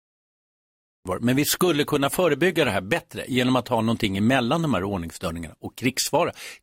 allvar, men vi skulle kunna förebygga det här bättre genom att ha någonting emellan de här ordningsstörningarna och krigsfara,